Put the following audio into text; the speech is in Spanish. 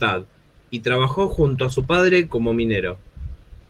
y trabajó junto a su padre como minero.